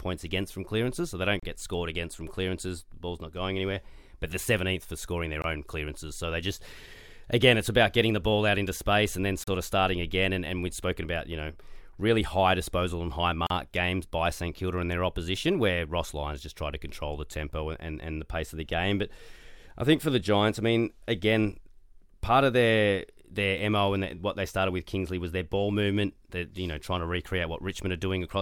points against from clearances, so they don't get scored against from clearances. The ball's not going anywhere. But the 17th for scoring their own clearances. So they just, again, it's about getting the ball out into space and then sort of starting again. And, and we've spoken about, you know, really high disposal and high mark games by St Kilda and their opposition, where Ross Lyons just tried to control the tempo and, and the pace of the game. But I think for the Giants, I mean, again, part of their their mo and what they started with Kingsley was their ball movement. They're you know trying to recreate what Richmond are doing across